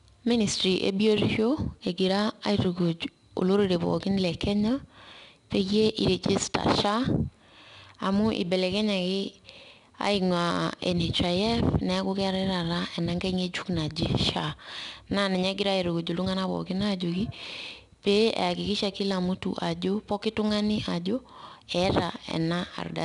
Ministry ebiotisho egira aitukuj olorere pookin le Kenya peyie i register SHA ,amu ibelekenyaki aing'uaa NHIF neeku keetai taata ena nkae ng'ejuk naji SHA. Na ninye egirai aitukuj iltung'anak pookin ajoki pe eakikisha kila mtu ajo pookin tung'ani ajo eeta enardasi